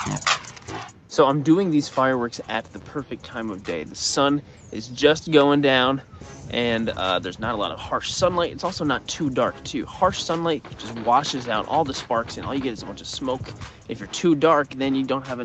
So I'm doing these fireworks at the perfect time of day. The sun is just going down and uh, there's not a lot of harsh sunlight. It's also not too dark too. Harsh sunlight just washes out all the sparks and all you get is a bunch of smoke. If you're too dark, then you don't have